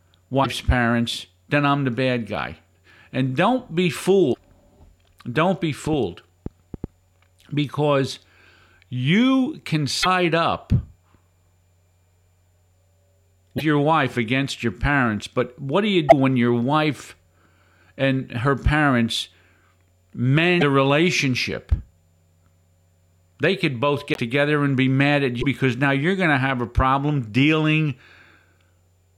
wife's parents, then I'm the bad guy. And don't be fooled. Don't be fooled. Because you can side up your wife against your parents. But what do you when your wife and her parents mend the relationship? They could both get together and be mad at because now you're going to have a problem dealing